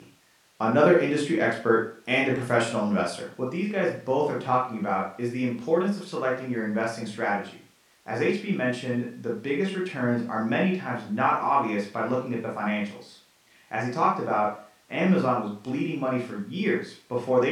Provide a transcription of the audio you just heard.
another industry expert and a professional investor. What these guys both are talking about is the importance of selecting your investing strategy. As HB mentioned, the biggest returns are many times not obvious by looking at the financials. As he talked about, Amazon was bleeding money for years before they